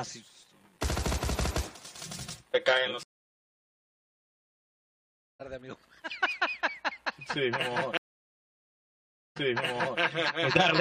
Se caen, no se Tarde, amigo. Sí, como, tarde,